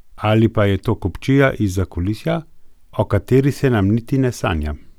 Ali pa je to kupčija iz zakulisja, o kateri se nam niti ne sanja?